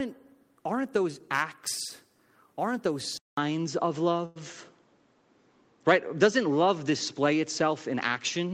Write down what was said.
aren't those acts, aren't those signs of love? Right? Doesn't love display itself in action?